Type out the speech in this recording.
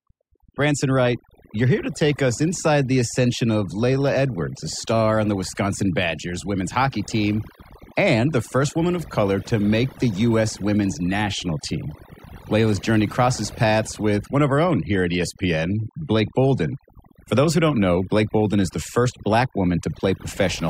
Branson Wright, you're here to take us inside the ascension of Laila Edwards, a star on the Wisconsin Badgers women's hockey team and the first woman of color to make the U.S. women's national team. Laila's journey crosses paths with one of our own here at ESPN, Blake Bolden. For those who don't know, Blake Bolden is the first black woman to play professional